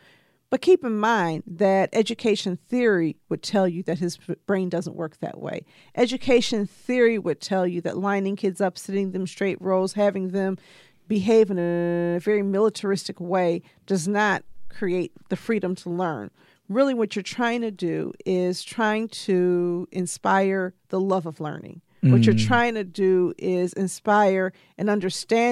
but keep in mind that education theory would tell you that his brain doesn't work that way. Education theory would tell you that lining kids up, sitting them straight rows, having them behave in a very militaristic way does not create the freedom to learn. Really, what you're trying to do is trying to inspire the love of learning. Mm. What you're mm. trying to do is inspire an understanding